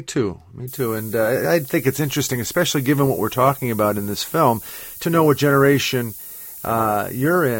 too. Me too. And uh, I think it's interesting, especially given what we're talking about in this film, to know what generation uh, you're